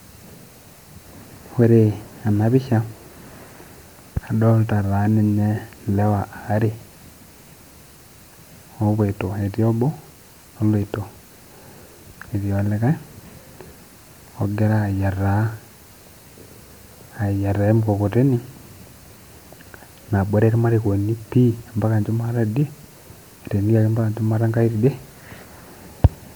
Ore ena piasha adolta taa ninye ilewa aare opoito etii obo oloito netii olikae ogira ayiataa ayiata emukokoteni nabore irmarikoni pii ampaka enchumata tidie etenikiaki mpaka enchumata enkai tidie